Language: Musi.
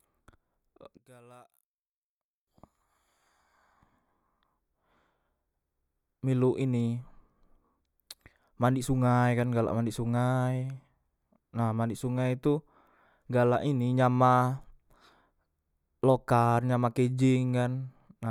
galak melu ini mandi sungai kan galak mandi sungai nah mandi sungai tu galak ini nyama lokan nyama kejeng kan